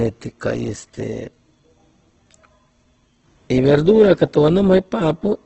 nete cay este hʉy verdura ca tʉwan nʉmjaypapʉ